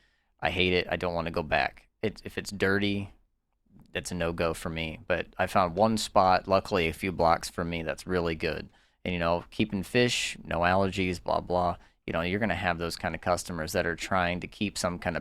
I hate it. I don't want to go back. It, if it's dirty, that's a no go for me. But I found one spot, luckily a few blocks from me, that's really good. And you know, keeping fish, no allergies, blah blah. You know, you're gonna have those kind of customers that are trying to keep some kind